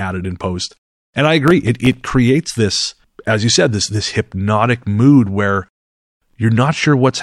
added in post. And I agree it it creates this as you said this this hypnotic mood where you're not sure what's